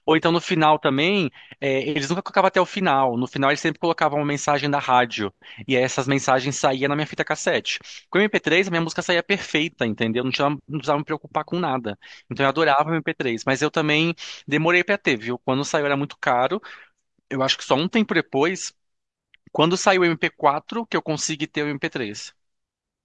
ou então no final também, é, eles nunca colocavam até o final, no final eles sempre colocavam uma mensagem da rádio, e aí essas mensagens saíam na minha fita cassete. Com o MP3, a minha música saía perfeita, entendeu? Não tinha, não precisava me preocupar com nada. Então eu adorava o MP3, mas eu também demorei pra ter, viu? Quando saiu era muito caro, eu acho que só um tempo depois. Quando saiu o MP4, que eu consegui ter o MP3.